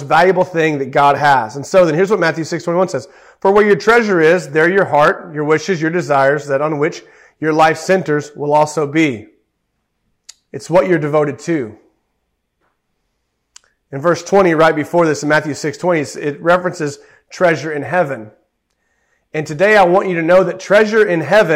valuable thing that God has. And so then here's what Matthew 6 21 says For where your treasure is, there your heart, your wishes, your desires, that on which your life centers will also be. It's what you're devoted to. In verse 20, right before this in Matthew 6 20, it references treasure in heaven. And today I want you to know that treasure in heaven